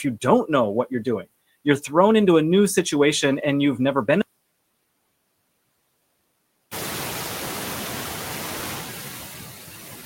you don't know what you're doing, you're thrown into a new situation and you've never been